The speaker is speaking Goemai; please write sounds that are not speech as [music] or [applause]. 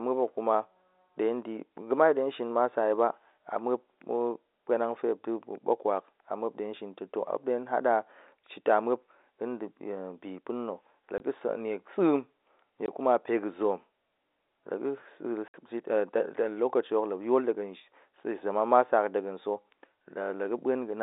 muop hok kuma ɗe di yi ga̱mai ɗe shin masa yi bak, a muop mu puanang fe ɗe [unintelligible] ɓakwa a muop ɗe shin to to muop de hada shita muop ndibi bi pa̱ena̱ la ga̱ sa̱ nie sem, nie kuma pe ga̱ zoom la ga̱ sa̱ [unintelligible] lokaci hok muop yil daga [unintelligible] zem a masa hok ɗe ga̱n sa̱, la la gə ɓa̱en ga̱